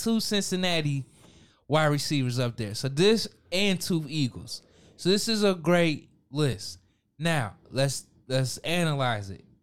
two Cincinnati wide receivers up there. So this and two Eagles. So this is a great list. Now let's let's analyze it.